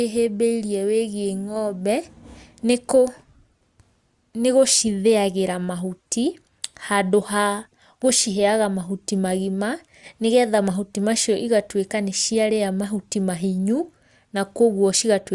hĩmbĩirĩe wĩgiĩ ngombe, nĩ gũcithĩagĩra mahũti handũ ha kũciheaga mahũti magĩma, nĩgetha mahũtĩ macio igatũĩka nĩ ciarĩa mahũti mahĩnyũ na kogwo cigatũĩka